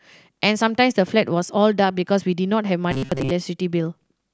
and sometimes the flat was all dark because we did not have money for the electricity bill